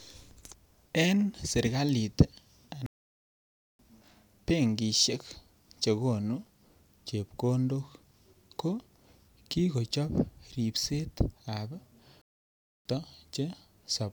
En serkalit ii benkishek che gonuu chepkondok ko kikochob ribsetab borto che